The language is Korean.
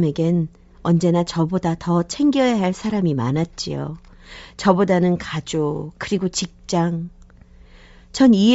사람에겐 언제나 저보다 더 챙겨야 할 사람이 많았지요. 저보다는 가족, 그리고 직장. 전